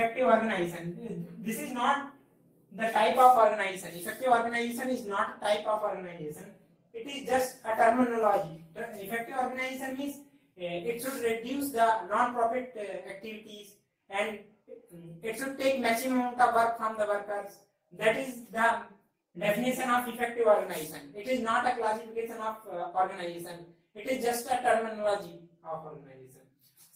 effective organization. This is not the type of organization. Effective organization is not a type of organization. It is just a terminology. Effective organization means eh, it should reduce the non-profit eh, activities and mm, it should take maximum amount of work from the workers. That is the definition of effective organization. It is not a classification of eh, organization. It is just a terminology of organization.